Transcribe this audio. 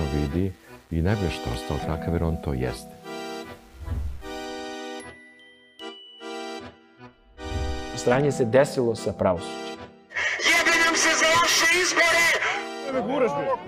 vidi i ne bih što ostao takav jer on to jeste. Stranje se desilo sa pravosuđem. Jebe nam se za vaše izbore! Ne me guraš, bre!